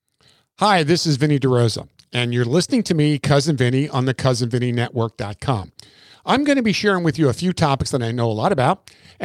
Hi, this is Vinny DeRosa, and you're listening to me, Cousin Vinny, on the CousinVinnyNetwork.com. I'm going to be sharing with you a few topics that I know a lot about,